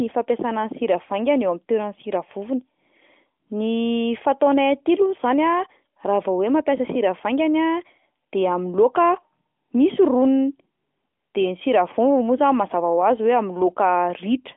ny fampiasana ny sira vaingana eo amin'ny toeran'ny sira vovony, ny fataonay aty alohany zany a raha vao hoe mampiasa sira vaingana de amin'ny laoka misy roniny, de ny sira vovony moa zany mazava ho azy hoe amin'ny laoka ritra